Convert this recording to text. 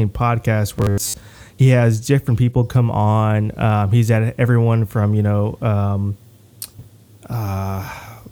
podcast where it's he has different people come on. Um, he's had everyone from you know. Um, uh,